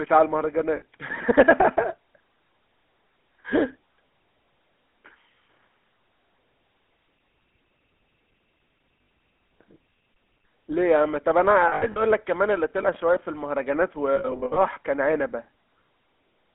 بتاع المهرجانات ليه يا عم طب انا عايز اقول لك كمان اللي طلع شوية في المهرجانات و- وراح كان عنبة